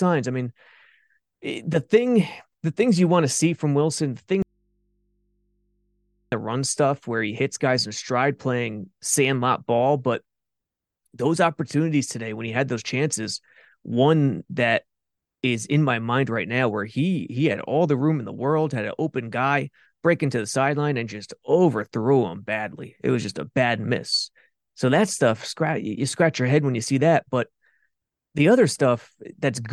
signs. I mean, eh, the thing, the things you want to see from Wilson, the things the run stuff where he hits guys in stride, playing sandlot ball. But those opportunities today when he had those chances, one that is in my mind right now where he he had all the room in the world, had an open guy break into the sideline and just overthrew him badly. It was just a bad miss. So that stuff scratch you scratch your head when you see that, but the other stuff that's